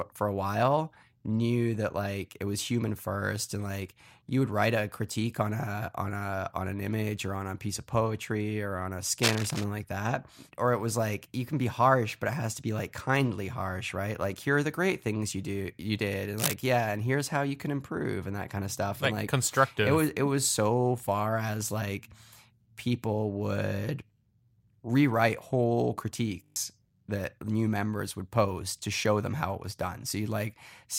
for a while knew that like it was human first and like you would write a critique on a on a on an image or on a piece of poetry or on a skin or something like that or it was like you can be harsh but it has to be like kindly harsh right like here are the great things you do you did and like yeah and here's how you can improve and that kind of stuff like, and like constructive it was it was so far as like people would rewrite whole critiques that new members would post to show them how it was done. So you'd like see